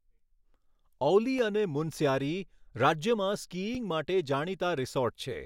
ઔલી અને મુનસ્યારી, રાજ્યમાં સ્કીઈંગ માટે જાણીતા રિસોર્ટ છે.